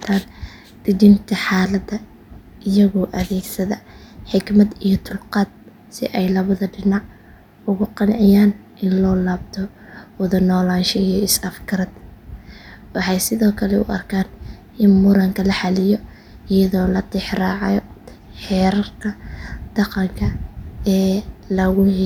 qaataan dejinta xaaladda iyagoo adeegsada xikmad iyo dulqaad si ay labada dhinac ugu qanciyaan in loo laabto wada noolaansho iyo is afgarad. Waxay sidoo kale u arkaan in muranka la xalliyo iyadoo la tixraacayo xeerarka dhaqanka ee lagu